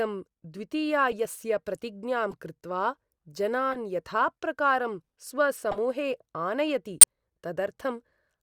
द्वितीयायस्य प्रतिज्ञां कृत्वा जनान् यथाप्रकारं स्वसमूहे आनयति, तदर्थं